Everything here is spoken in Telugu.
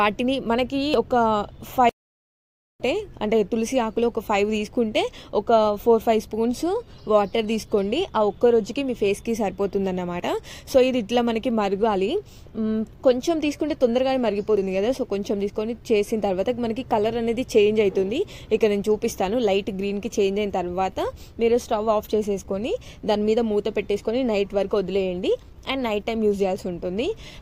వాటిని మనకి ఒక ఫైవ్ ఒకటే అంటే తులసి ఆకులు ఒక ఫైవ్ తీసుకుంటే ఒక ఫోర్ ఫైవ్ స్పూన్స్ వాటర్ తీసుకోండి ఆ ఒక్క రోజుకి మీ ఫేస్కి సరిపోతుందన్నమాట సో ఇది ఇట్లా మనకి మరగాలి కొంచెం తీసుకుంటే తొందరగానే మరిగిపోతుంది కదా సో కొంచెం తీసుకొని చేసిన తర్వాత మనకి కలర్ అనేది చేంజ్ అవుతుంది ఇక్కడ నేను చూపిస్తాను లైట్ గ్రీన్కి చేంజ్ అయిన తర్వాత మీరు స్టవ్ ఆఫ్ చేసేసుకొని దాని మీద మూత పెట్టేసుకొని నైట్ వరకు వదిలేయండి అండ్ నైట్ టైం యూజ్ చేయాల్సి ఉంటుంది